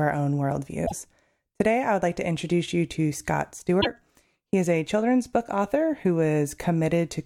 our own worldviews. Today, I would like to introduce you to Scott Stuart. He is a children's book author who is committed to